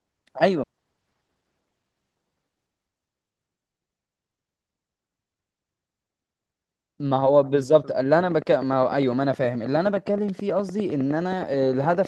ايوه ما هو بالظبط اللي انا بك... ما هو ايوه ما انا فاهم اللي انا بتكلم فيه قصدي ان انا آه، الهدف